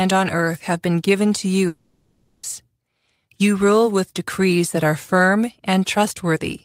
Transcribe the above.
and on earth have been given to you, Jesus. You rule with decrees that are firm and trustworthy.